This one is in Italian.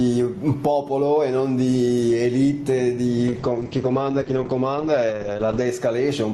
di un popolo e non di elite, di co- chi comanda e chi non comanda, è la de-escalation